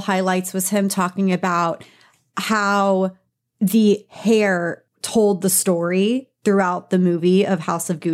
highlights was him talking about how the hair told the story throughout the movie of House of